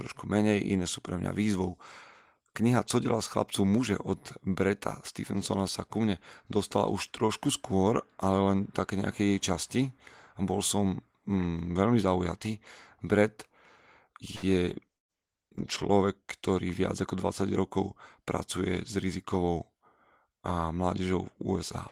trošku menej, iné sú pre mňa výzvou. Kniha Co dela s chlapcu muže od Breta Stephensona sa ku mne dostala už trošku skôr, ale len také nejaké jej časti. Bol som mm, veľmi zaujatý. Brett je človek, ktorý viac ako 20 rokov pracuje s rizikovou a mládežou v USA.